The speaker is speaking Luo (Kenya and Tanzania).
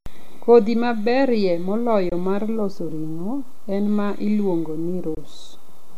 Kodhi maberie moloyo mar loso ring'o en ma iluongo ni Ross.